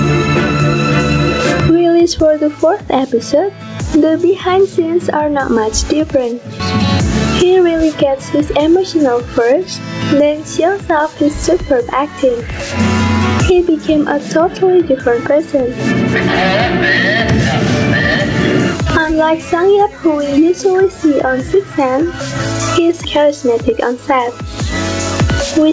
Released for the fourth episode, the behind scenes are not much different. He really gets his emotional first, then shows off his superb acting. He became a totally different person. Unlike Sang Yeob, who we usually see on Sixth Sense, he is charismatic on set which